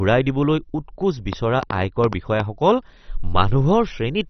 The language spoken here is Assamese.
ঘূৰাই দিবলৈ উৎকোচ বিচৰা আয়কৰ বিষয়াসকল মানুহৰ শ্ৰেণীত